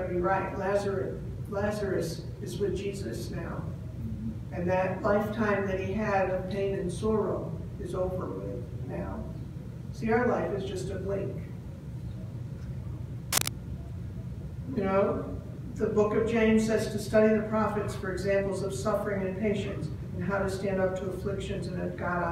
to be right. Lazarus, Lazarus is with Jesus now. And that lifetime that he had of pain and sorrow is over with now. See, our life is just a blink. You know, the book of James says to study the prophets for examples of suffering and patience and how to stand up to afflictions in a